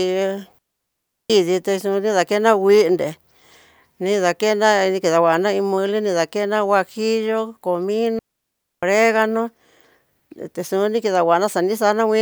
kidii texu ni dakena, nguindé ni dakena ni kidanguana iin mueble ni ndakena huajillo, comino, oregano etixun ni kedanguana xanixana nguana